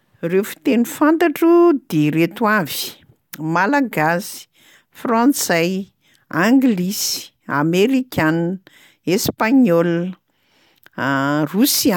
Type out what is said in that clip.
Reo fiteny fantatro de reto avy: malagasy, frantsay, anglisy, amerikana, espaniola, rosiana,